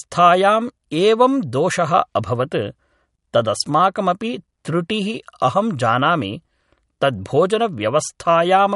एवं दोषः अभवत् तदस्माकमपि त्रुटिः अहं जानामि तद् भोजनव्यवस्थायामपि